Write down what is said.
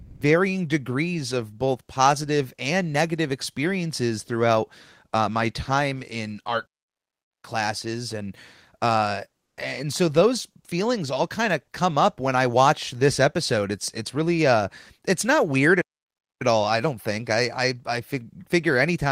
varying degrees of both positive and negative experiences throughout uh, my time in art classes and uh, and so those feelings all kind of come up when I watch this episode. It's it's really uh it's not weird at all. I don't think I I I fig- figure anytime